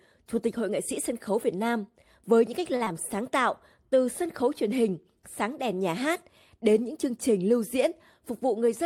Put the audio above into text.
Chủ tịch Hội nghệ sĩ sân khấu Việt Nam, với những cách làm sáng tạo từ sân khấu truyền hình, sáng đèn nhà hát đến những chương trình lưu diễn phục vụ người dân